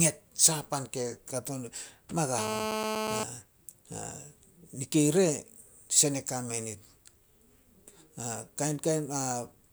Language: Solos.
Nget, sahapan magah on. Nikei re sone kame nit.